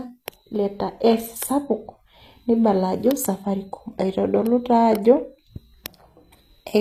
letter s sapuk, nibala ajo Safaricom. Aitodolu taa ajo,